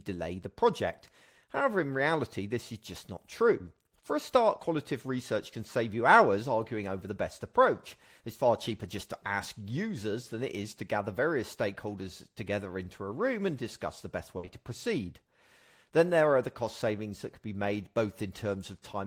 delay the project. However, in reality, this is just not true. For a start, qualitative research can save you hours arguing over the best approach. It's far cheaper just to ask users than it is to gather various stakeholders together into a room and discuss the best way to proceed. Then there are the cost savings that could be made both in terms of time